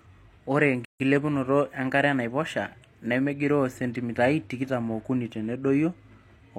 Ore enkilepunoto enkare enaiposha nemegiroo sentimitai tikitam ookuni tenedoyio